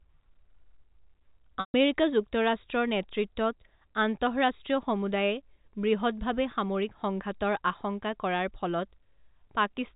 America যুক্তৰাষ্ট্ৰৰ নেতৃত্বত আন্তঃৰাষ্ট্ৰীয় সমুদায়ে, বৃহৎভাৱে সামৰিক সংঘাতৰ আশংকা কৰাৰ ফলত পাকিস্তানৰ